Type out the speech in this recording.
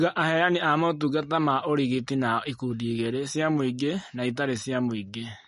aheani a motungata ma ũrigiti na ikundi igĩrĩ; cia mũingĩ na itarĩ cia mũingĩ